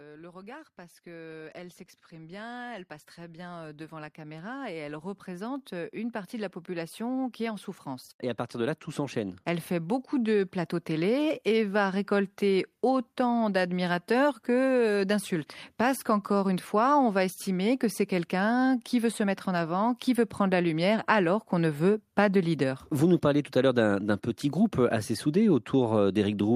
le regard parce que elle s'exprime bien, elle passe très bien euh, devant la caméra et elle représente euh, une partie de la population qui est en souffrance. Et à partir de là, tout s'enchaîne. Elle fait beaucoup de plateaux télé et va récolter autant d'admirateurs que d'insultes. Parce qu'encore une fois, on va estimer que c'est quelqu'un qui veut se mettre en avant, qui veut prendre la lumière, alors qu'on ne veut pas de leader. Vous nous parlez tout à l'heure d'un petit groupe assez soudé autour d'Éric